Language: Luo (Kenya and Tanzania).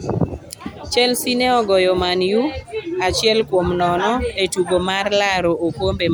Chelsea ne ogoyo Man-u achiel kuom nono e tugo mar laro okombe